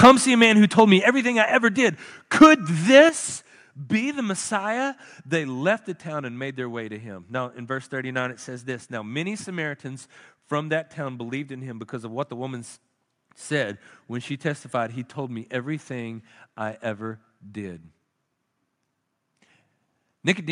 Come see a man who told me everything I ever did. Could this be the Messiah? They left the town and made their way to him. Now, in verse 39, it says this Now, many Samaritans from that town believed in him because of what the woman said when she testified, He told me everything I ever did. Nicodemus,